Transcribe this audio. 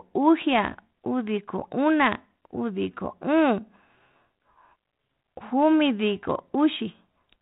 uxia, udiko ona, udiko óón, komidiko uxi.